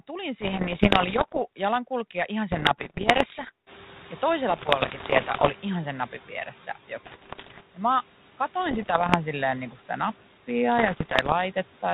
tulin siihen, niin siinä oli joku jalankulkija ihan sen napin vieressä. Ja toisella puolellakin tietä oli ihan sen napin vieressä joku. Ja mä katoin sitä vähän silleen niin kuin sitä nappia ja sitä laitetta,